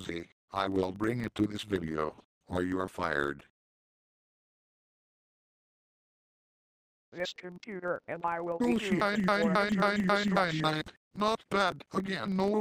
I will bring it to this video, or you are fired. This computer and I will oh, be oh, not bad again,